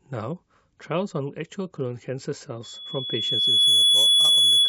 now trials on actual colon cancer cells from patients in Singapore are on the